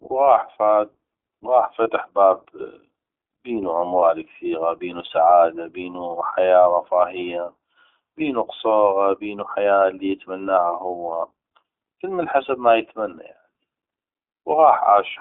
وغاح فتح باب بينو اموال كثيغه بينو سعادة بينو حياه رفاهية بينو قصوغه بينو حياه يتمناها هو كلمن حسب ما يتمنى يعني وغاح عاش